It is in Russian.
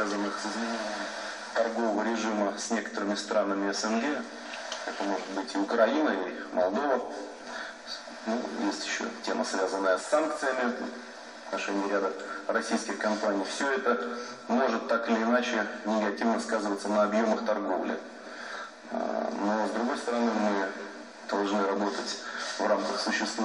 связанных с изменением торгового режима с некоторыми странами СНГ. Это может быть и Украина, и Молдова. Ну, есть еще тема, связанная с санкциями в отношении ряда российских компаний. Все это может так или иначе негативно сказываться на объемах торговли. А, но с другой стороны, мы должны работать в рамках существующего